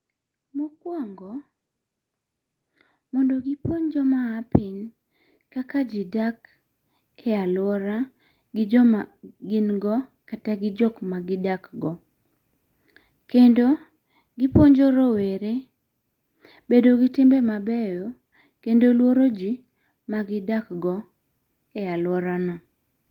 Mokuongo, mondo gi kony jo ma ya piny kaka ji dak e aluora goi jo ma gin go kata gi jo ma gi dak go .Kendo gi puonjo rowere bedo gi timbe mabeyo kendo luoro ji ma gi dak go e aluora no